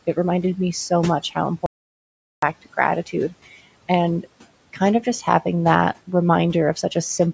It reminded me so much how important back to gratitude and kind of just having that reminder of such a